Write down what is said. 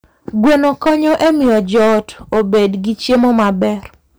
Gweno konyo e miyo joot obed gi chiemo maber.